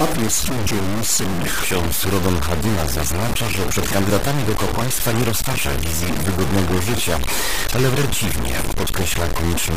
papieskich dzieł misyjnych. Ksiądz Rodon Hadima zaznacza, że przed kandydatami do kapłaństwa nie roztacza wizji wygodnego życia, ale wręcz przeciwnie, podkreśla konieczność